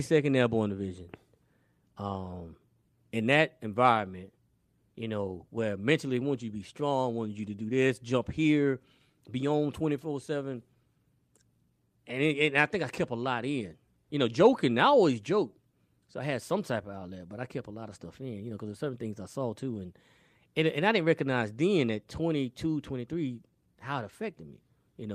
82nd Airborne Division, um, in that environment, you know, where mentally want you to be strong, want you to do this, jump here, be on 24 7. And, it, and I think I kept a lot in. You know, joking, I always joke. So I had some type of outlet, but I kept a lot of stuff in, you know, because there's certain things I saw too. And, and, and I didn't recognize then at 22, 23, how it affected me. You know,